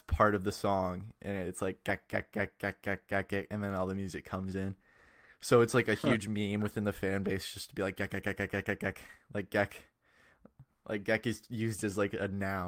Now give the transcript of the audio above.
part of the song and it's like Gek Gek Gek Gek Gek Gek Gek and then all the music comes in. So it's like a huge meme within the fan base just to be like gek gek gek gek gek gek like gek. Like gek is used as like a noun,